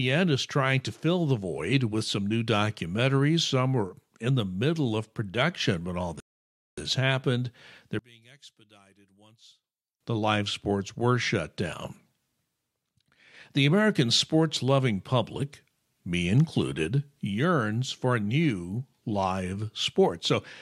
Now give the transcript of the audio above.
is trying to fill the void with some new documentaries. Some were in the middle of production when all this happened. They're being expedited once the live sports were shut down. The American sports loving public, me included, yearns for new live sports. So